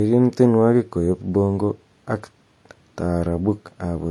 ureren tienwogik koyop bongo ak taarabuk ab